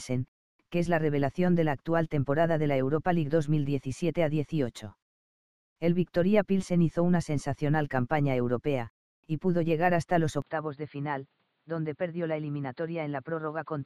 Pilsen, que es la revelación de la actual temporada de la Europa League 2017 a 18. El Victoria Pilsen hizo una sensacional campaña europea, y pudo llegar hasta los octavos de final, donde perdió la eliminatoria en la prórroga contra